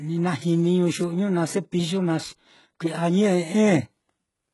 Ni najiniñu yu'uñu naá cepiyu naá, xi kui'ya ñe'e.